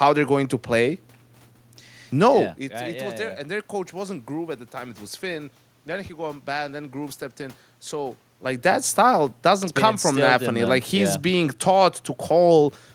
how they're going to play? No, yeah. it, uh, it yeah, was yeah, their and their coach wasn't Groove at the time. It was Finn. Then he got bad. and Then Groove stepped in. So like that style doesn't come from Nafany. Like he's yeah. being taught to call